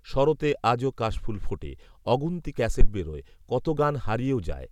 শরতে আজও কাশফুল ফোটে। অগুন্তি ক্যাসেট বেরোয়। কত গান হারিয়েও যায়